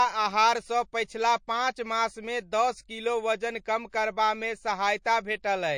आहारसँ पछिला पाँच मासमे दश किलो वजन कम करबामे सहायता भेटल